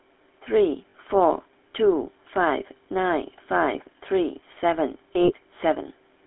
three four two five nine five three seven eight seven